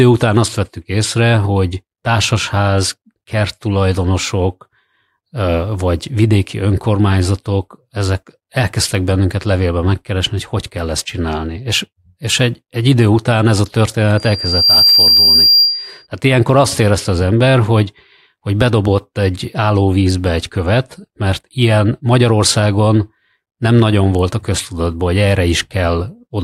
után azt vettük észre, hogy társasház, kerttulajdonosok, vagy vidéki önkormányzatok, ezek elkezdtek bennünket levélbe megkeresni, hogy hogy kell ezt csinálni. És, és egy, egy idő után ez a történet elkezdett átfordulni. Tehát ilyenkor azt érezte az ember, hogy, hogy bedobott egy állóvízbe egy követ, mert ilyen Magyarországon nem nagyon volt a köztudatban, hogy erre is kell